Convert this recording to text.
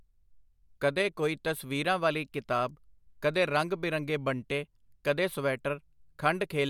ਕਦੇ ਕੋਈ ਤਸਵੀਰਾਂ ਵਾਲੀ ਕਿਤਾਬ, ਕਦੇ ਰੰਗ-ਬਿਰੰਗੇ ਬੰਟੇ, ਕਦੇ ਸਵੈਟਰ, ਖੰਡ